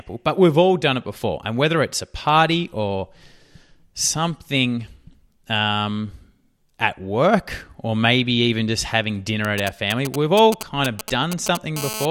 but we've all done it before. And whether it's a party or something um, at work, or maybe even just having dinner at our family, we've all kind of done something before.